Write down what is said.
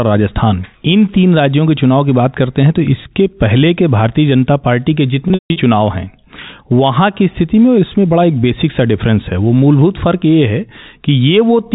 और राजस्थान इन तीन राज्यों के चुनाव की बात करते हैं तो इसके पहले के भारतीय जनता पार्टी के जितने भी चुनाव हैं वहाँ की स्थिति में और इसमें बड़ा एक बेसिक सा डिफरेंस है वो मूलभूत फ़र्क ये है कि ये वो